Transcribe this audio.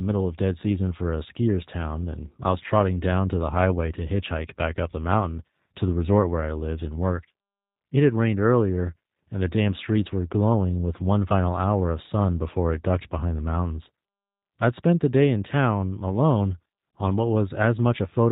middle of dead season for a skier's town, and I was trotting down to the highway to hitchhike back up the mountain to the resort where I lived and worked. It had rained earlier, and the damp streets were glowing with one final hour of sun before it ducked behind the mountains. I'd spent the day in town, alone, on what was as much a photo